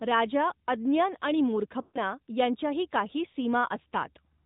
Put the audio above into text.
राजा, अज्ञान आणि मूर्खपणा यांच्याही काही सीमा असतात.